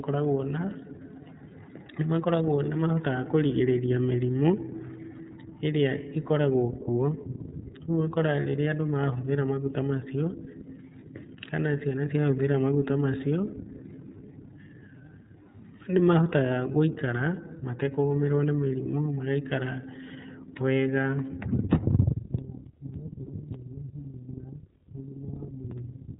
mahotaga kũrigĩrĩria mĩrimũ ĩrĩa ĩkoragwo kuo, rĩu ũgakora rĩrĩa andũ mahũthĩra maguta macio, kana ciana ciahũthĩra maguta macio, nĩ mahotaga gũikara matekũgũmĩrwo nĩ mĩrimũ, magaikara wega na magakũra mena hinya na ũgima wa mwĩrĩ.